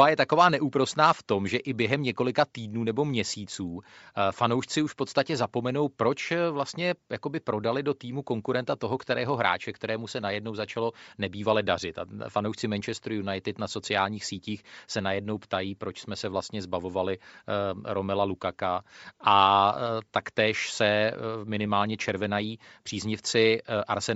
je taková neúprostná v tom, že i během několika týdnů nebo měsíců eh, fanoušci už v podstatě zapomenou, proč eh, vlastně jakoby prodali do týmu konkurenta toho, kterého hráče, kterému se najednou začalo nebývale dařit. A fanoušci Manchester United na sociálních sítích se najednou ptají, proč jsme se vlastně zbavovali eh, Romela Lukaka. A taktéž se minimálně červenají příznivci Arsenalu